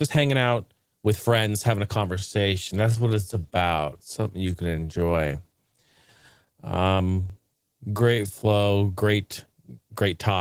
just hanging out with friends, having a conversation. That's what it's about. Something you can enjoy. Um, great flow, great, great